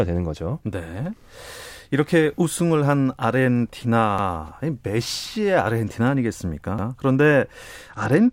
되는 거죠. 네. 이렇게 우승을 한 아르헨티나, 메시의 아르헨티나 아니겠습니까? 그런데 아르헨티나